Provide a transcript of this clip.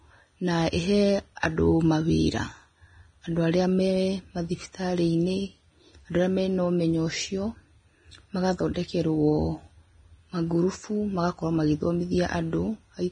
na ĩhe andũ mawĩra, andũ arĩa me mathibitarĩinĩ, andũ arĩa mena ũmenyo ũcio, magathondekerwo mangurubu magakorwo magĩthomthia andũ a